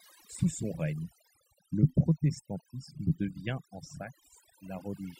Sous son règne, le Protestantisme devint en Saxe religion